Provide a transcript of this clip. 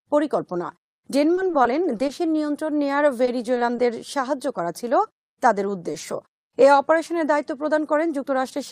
পরিকল্পনা ডেনমান বলেন দেশের নিয়ন্ত্রণ নেয়ার ভেরিজোলানদের সাহায্য করা ছিল তাদের উদ্দেশ্য এ অপারেশনের দায়িত্ব প্রদান করেন যুক্তরাষ্ট্রের